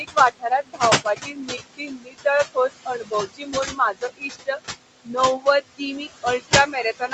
वाठारांत धांवपाची निखटी नितळ खोस अणभवची म्हूण म्हाजो इश्ट णव्वद कि. मी. अल्ट्रा मॅरेथॉनांत